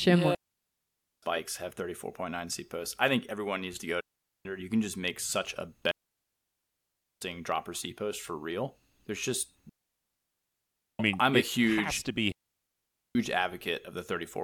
shim yeah, works. bikes have 34.9 seat posts. I think everyone needs to go to standard. You can just make such a better, lasting dropper seat post for real. There's just mean, I'm a huge to be advocate of the 34.9